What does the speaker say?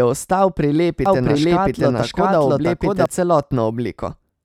je ostal, prilepite na škatlo, tako da oblepite celotno obliko.